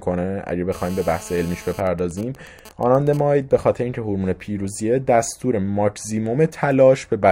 میکنه اگه بخوایم به بحث علمیش بپردازیم ماید به خاطر اینکه هورمون پیروزیه دستور ماکزیموم تلاش به